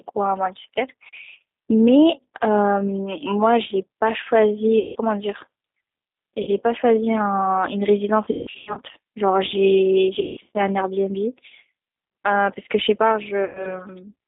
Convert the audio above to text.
coup à Manchester. Mais euh, moi, j'ai pas choisi, comment dire, j'ai pas choisi un- une résidence étudiante. Genre, j'ai j'ai pris un Airbnb euh, parce que je sais pas, je,